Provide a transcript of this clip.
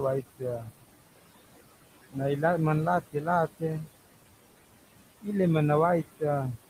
dawait a nai la manla te la te i leman nawait ta